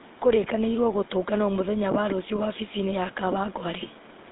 kũrĩkanĩirwo gũtũngano mũthenya wa rũciũ wabici-inĩ ya kawangware